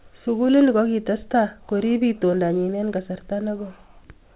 Sugulini kokitestai koriip itondanyi eng kasarta ne koi.